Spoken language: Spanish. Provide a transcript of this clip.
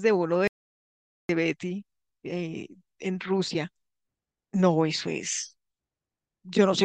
de bolo de Betty eh, en Rusia. No, eso es. Yo no sé